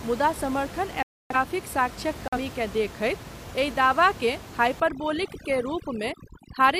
मुदा समर्थन एपिग्राफिक साक्ष्यक कमीकेँ देखैत एहि दावाकेँ "हाइपरबोलिक" के रूपमे खारिज